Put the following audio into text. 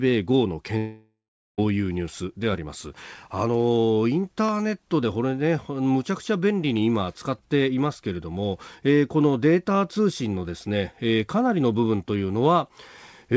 米豪の懸いうニュースでありますあのー、インターネットでこれねむちゃくちゃ便利に今使っていますけれども、えー、このデータ通信のですね、えかなりの部分というのは